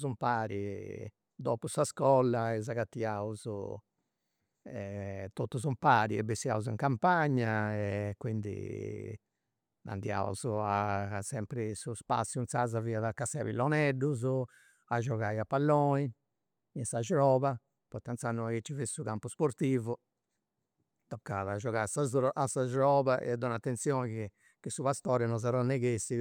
impari dopu sa iscola e s'agatiaus totus impari e bessiaus in campagna e quindi andiaus a sempri su spassiu inzasa fiat a cassai pilloneddus, a giogai a palloni, in sa arxioba, poita inzaras non est chi ci fessit su campu sportivu, toccat a giogai a s'arxioba e donai atenzioni chi su pastori non s'arrenneghessit